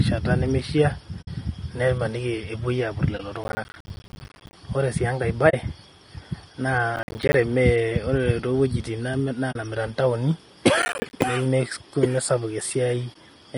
rishata nemeishaa nepoi apur lelo tunganak .Ore enkai bae naa ore towuejitin nalamita ntauni nemesapuk esiai e